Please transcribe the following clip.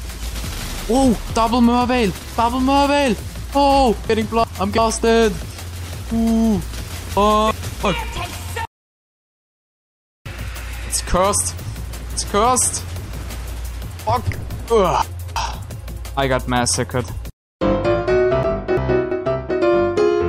Oh, double Merveil! Double Merveil! Oh, I'm getting blasted! Ooh. oh! It's cursed! It's cursed! Fuck! Ugh. I got massacred.